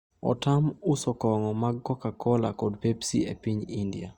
Otam uso kong'o mag coca-cola kod pepsi e piny India